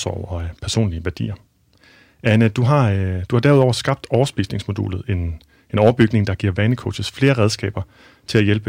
og af personlige værdier. Anne, du har, øh, du har derudover skabt overspisningsmodulet, en, en overbygning, der giver vanecoaches flere redskaber til at hjælpe